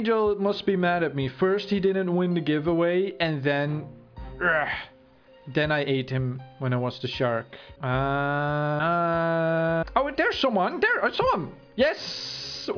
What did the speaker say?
Angel must be mad at me. First, he didn't win the giveaway, and then... Ugh. Then I ate him when I was the shark. Uh, uh... Oh, there's someone! There! I saw him! Yes!